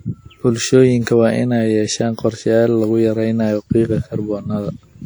Bulshooyinka waa inay yeeshaan qorshayaal lagu yareeyo qiiqa kaarboon-da.